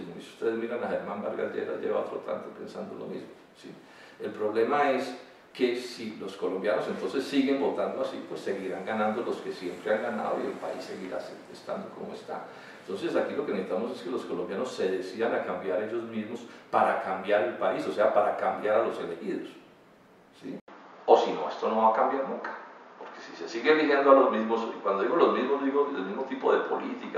Y si ustedes miran a Germán Vargas lleva otro tanto pensando lo mismo. El problema es que si los colombianos entonces siguen votando así, pues seguirán ganando los que siempre han ganado y el país seguirá estando como está. Entonces aquí lo que necesitamos es que los colombianos se decidan a cambiar ellos mismos para cambiar el país, o sea, para cambiar a los elegidos. O si no, esto no va a cambiar nunca. Porque si se sigue eligiendo a los mismos, y cuando digo los mismos, digo del mismo tipo de política,